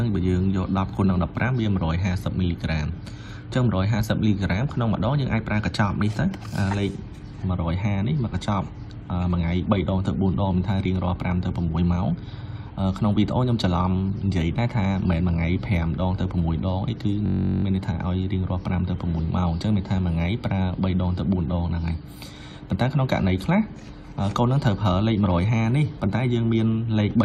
ឹងបើយើងយក10គុណនឹង15វា150មីលីក្រាមចឹង150មីលីក្រាមក្នុង1ដងយើងអាចប្រើកញ្ចប់នេះទៅលេខ150នេះមកកញ្ចប់មួយថ្ងៃ3ដងទៅ4ដងមិនថារៀងរាល់5ទៅ6ម៉ោងក្នុងវីដេអូខ្ញុំច្រឡំនិយាយដែរថាមិនមែនមួយថ្ងៃ5ដងទៅ6ដងអីគឺមានន័យថាឲ្យរៀងរាល់5ទៅ6ម៉ោងអញ្ចឹងមានថាមួយថ្ងៃប្រើ3ដងទៅ4ដងហ្នឹងហើយប៉ុន្តែក្នុងករណីខ្លះកូននឹងត្រូវប្រើលេខ150នេះប៉ុន្តែយើងមានលេខ